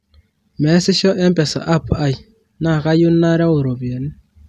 meesisho mpesa app aai na kayieu nareow ropiyani